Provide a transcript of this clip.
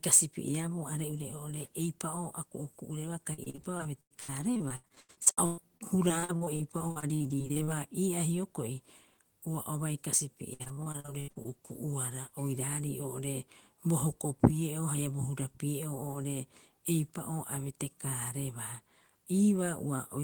kasipi'eaboo are'ure oo'ore eipa'oo a ku'uku'urebaa kai eipa'oo a betekaarebaa, sa o huraaboo eipa'oo a riiriirebaa. Ii'aa hioko'i ua o bai kasipi'eabohara oo'ore ku'uku'uara oiraarei oo'ore bo hokopi'e'oo haia bo hurapi'e'oo oo'ore eipa'oo a betekaarebaa. Iibaa ua